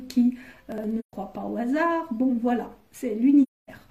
qui euh, ne croient pas au hasard. Bon voilà, c'est l'univers.